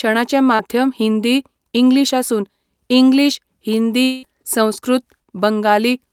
शिक्षणाचें माध्यम हिंदी, इंग्लीश आसून इंग्लीश, हिंदी, संस्कृत, बंगाली,